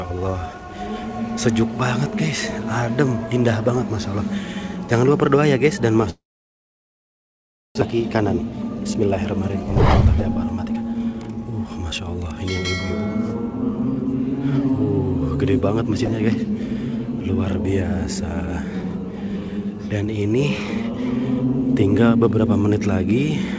allah sejuk banget guys adem indah banget masya allah jangan lupa berdoa ya guys dan masuk kaki kanan Bismillahirrahmanirrahim uh masya allah ini yang ibu uh gede banget mesinnya guys luar biasa dan ini tinggal beberapa menit lagi